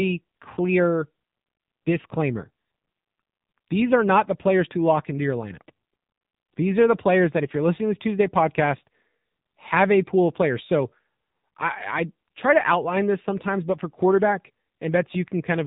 clear disclaimer these are not the players to lock into your lineup. These are the players that, if you're listening to this Tuesday podcast, have a pool of players. So I, I try to outline this sometimes, but for quarterback, and Betz you can kind of